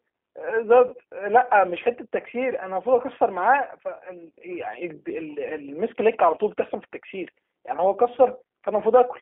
ذات لا مش حته تكسير انا المفروض اكسر معاه ف ال- يعني ال- ال- المسك ليك على طول بتحصل في التكسير يعني هو كسر فانا المفروض اكل